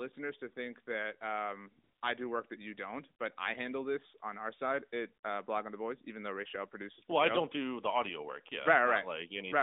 listeners to think that um, I do work that you don't, but I handle this on our side at uh, Blogging the Boys, even though Rachel produces. well, show. I don't do the audio work. Yeah, right, right, like anything.